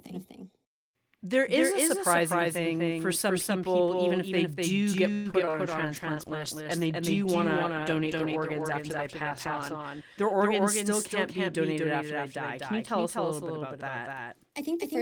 kind of thing. There is a surprising thing for some people, even if they do get put on a transplant list and they do want to donate their organs after they pass on, their organs still can't be donated after they die. Can you tell us a little bit about that? I think the